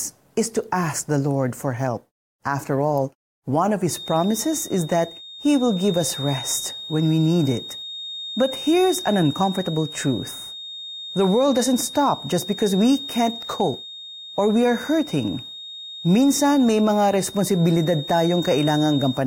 is to ask the Lord for help. After all, one of His promises is that He will give us rest when we need it. But here's an uncomfortable truth. The world doesn't stop just because we can't cope or we are hurting Minsan may mga responsibilidad tayong kailangang